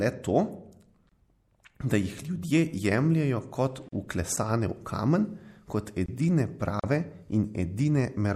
le to, da jih ljudje jemljejo kot vklesane v kamen, kot edine prave in edine